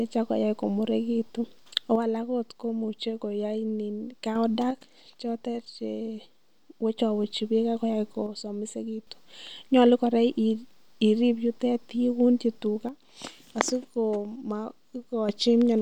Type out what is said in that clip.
ak koyai komuregitun. Ago alak ot komuche koyai cow dung che wechowechi beek ak koyai kosomisegitun. Nyolu kora irib yutet iunchi tuga asi komaigochi